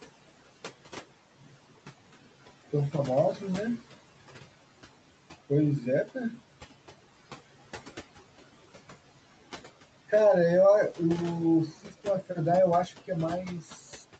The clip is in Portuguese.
Tão famosos, né? Pois é, pá. Cara, eu, a- o System of a Down eu acho que é mais